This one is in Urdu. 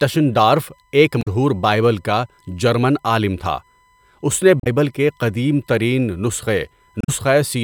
ٹشنڈارف ایک مشہور بائبل کا جرمن عالم تھا اس نے بائبل کے قدیم ترین نسخے نسخۂ سینا